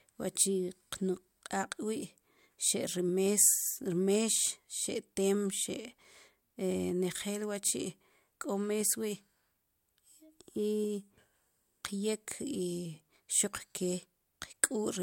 wachi' qnuk' q'aq' wi' xe' ri mees ri meex xe' teem xe' nejeel wachi' k'o mees wi' i qya'k i xuq ke qk'uu' ri